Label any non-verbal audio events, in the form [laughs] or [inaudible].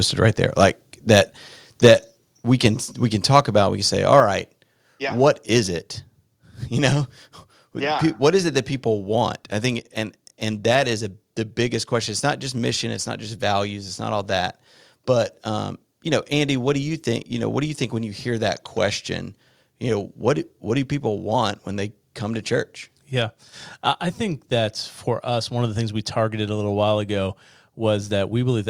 posted right there, like that that we can we can talk about. We can say, all right, yeah. what is it? [laughs] You know, yeah. what is it that people want? I think, and and that is a, the biggest question. It's not just mission. It's not just values. It's not all that. But um, you know, Andy, what do you think? You know, what do you think when you hear that question? You know, what what do people want when they come to church? Yeah. I think that for us, one of the things we targeted a little while ago was that we believe